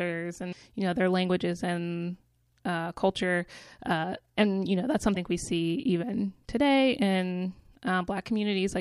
and you know their languages and uh, culture uh, and you know that's something think we see even today in uh, black communities like